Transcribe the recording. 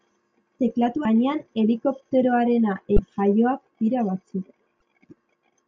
Teklatuaren gainean helikopteroarena jaioak dira batzuk.